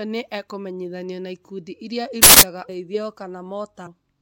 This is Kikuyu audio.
nĩ ekũmenyithanio na ikundi iria irutaga uteithio kana maũtaaro.